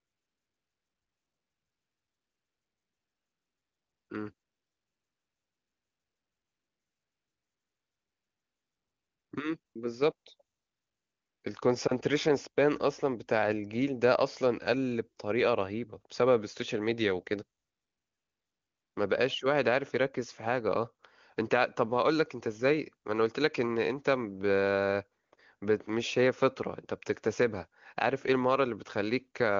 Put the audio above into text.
م- م- بالظبط الكونسنتريشن سبان اصلا بتاع الجيل ده اصلا قل بطريقه رهيبه بسبب السوشيال ميديا وكده ما بقاش واحد عارف يركز في حاجه اه انت ع- طب هقول لك انت ازاي ما انا قلت لك ان انت ب... بت... مش هي فطره انت بتكتسبها عارف ايه المهاره اللي بتخليك آه،